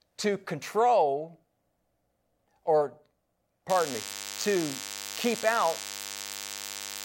to control or, pardon me, to keep out